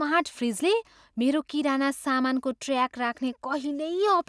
smart फ्रिजले मेरो किराना सामानको ट्रयाक राख्ने कहिल्यै